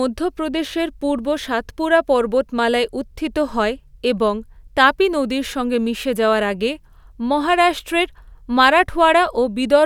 মধ্যপ্রদেশের পূর্ব সাতপুরা পর্বতমালায় উত্থিত হয়, এবং তাপি নদীর সঙ্গে মিশে যাওয়ার আগে, মহারাষ্ট্রের মারাঠওয়াড়া ও বিদর্ভ